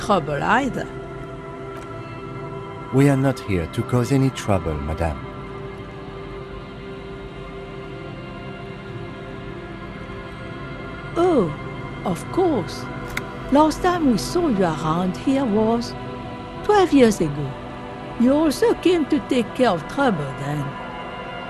trouble either. We are not here to cause any trouble, madame. Of course. Last time we saw you around here was 12 years ago. You also came to take care of trouble then.